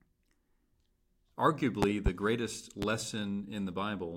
Arguably, the greatest lesson in the Bible